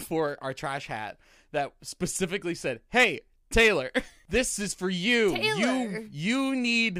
for our trash hat that specifically said, "Hey, Taylor, this is for you. Taylor. You you need